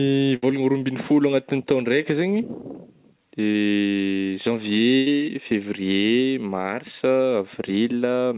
Ny vôlagna roambin'ny folo agnatin'ny taon-draika zegny janvier, fevrier, marsa, avrila,